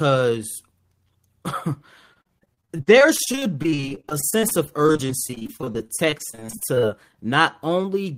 because there should be a sense of urgency for the Texans to not only